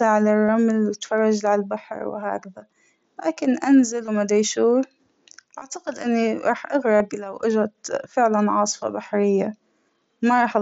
على الرمل أتفرج على البحر وهكذا ، لكن انزل ومادرى شو أعتقد إنى راح أغرق لو إجت فعلاً عاصفة بحرية ، ما راح